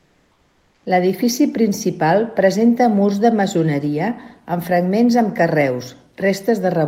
L'edifici principal presenta murs de maçoneria, amb fragments amb carreus, restes